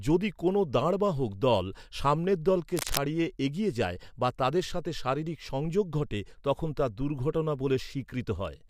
যদি কোনও দাঁড়বাহক দল সামনের দলকে ছাড়িয়ে এগিয়ে যায় বা তাদের সাথে শারীরিক সংযোগ ঘটে তখন তা দুর্ঘটনা বলে স্বীকৃত হয়।